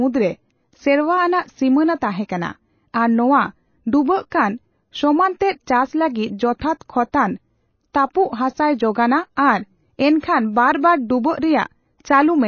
ᱢᱩᱫᱽᱨᱮ ᱥᱮᱨᱣᱟ ᱟᱱᱟᱜ ᱥᱤᱢᱟᱹᱱᱟ ᱛᱟᱦᱮᱸ ᱠᱟᱱᱟ ᱟᱨ ᱱᱚᱣᱟ ᱰᱩᱵᱟᱹᱜᱠᱟᱱ ᱥᱚᱢᱟᱱᱚᱛᱮᱛ ᱪᱟᱥ ᱞᱟᱹᱜᱤᱫ ᱡᱚᱛᱷᱟᱛ ᱠᱷᱚᱛᱟᱱ ᱛᱟᱹᱯᱩᱜᱦᱟᱥᱟᱭ ᱡᱚᱜᱟᱱᱟ ᱟᱨ ᱮᱱᱠᱷᱟᱱ ᱵᱟᱨᱵᱟᱨ ᱰᱩᱵᱟᱹ ᱨᱮᱭᱟᱜ ᱪᱟᱹᱞᱩ